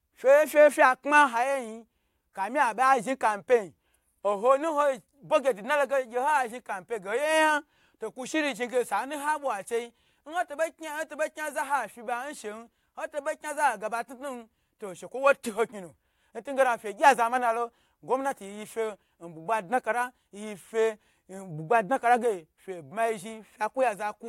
tnu fe fakma haye yin kafi abe zhni campan oho budget dna lo ge gye ha zhni compan ge hoye yan to kushi zhin ge sawi ha bwa chei nhoto bo kni nho to bo kni za ha fibo nshen nhotobo kni za ha ga ba tnu tnu to shekwo wo tuho kni nu nugena fe gye za manalo gomnati ye fe n budgba ln kala yife nbugba dna kala ge fe bma yi zhni fe ku ya za